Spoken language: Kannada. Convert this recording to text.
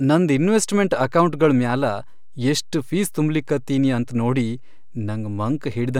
ನನ್ದ್ ಇನ್ವೆಸ್ಟ್ಮೆಂಟ್ ಅಕೌಂಟ್ಗಳ್ ಮ್ಯಾಲ ಎಷ್ಟ್ ಫೀಸ್ ತುಂಬ್ಲಿಕತ್ತೀನಿ ಅಂತ್ ನೋಡಿ ನಂಗ್ ಮಂಕ್